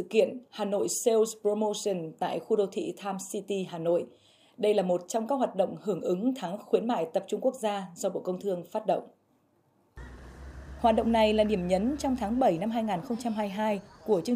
kiện Hà Nội Sales Promotion tại khu đô thị Times City, Hà Nội. Đây là một trong các hoạt động hưởng ứng tháng khuyến mại tập trung quốc gia do Bộ Công Thương phát động. Hoạt động này là điểm nhấn trong tháng 7 năm 2022 của chương